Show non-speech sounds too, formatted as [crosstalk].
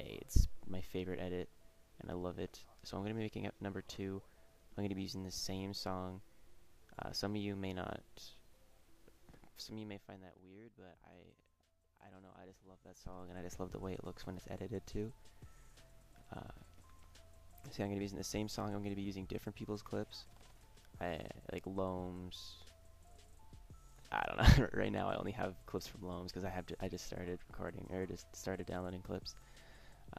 it's my favorite edit, and I love it. So I'm going to be making up number two. I'm going to be using the same song. Uh, some of you may not some of you may find that weird, but I, I don't know. I just love that song, and I just love the way it looks when it's edited too. Uh, see, I'm gonna be using the same song. I'm gonna be using different people's clips, I, like Loams. I don't know. [laughs] right now, I only have clips from Loams because I have to, I just started recording or just started downloading clips.